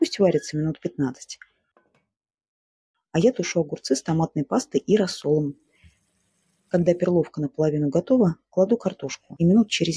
Пусть варится минут 15 а я тушу огурцы с томатной пастой и рассолом. Когда перловка наполовину готова, кладу картошку и минут через